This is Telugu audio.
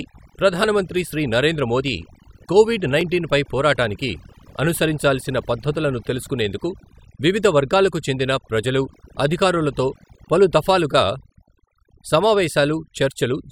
ప్రధానమంత్రి శ్రీ నరేంద్ర మోదీ, కోవిడ్ నైంటీన్ పై పోరాటానికి అనుసరించాల్సిన పద్ధతులను తెలుసుకునేందుకు వివిధ వర్గాలకు చెందిన ప్రజలు, అధికారులతో పలు ధఫాలుగా సమావేశాలు, చర్చలు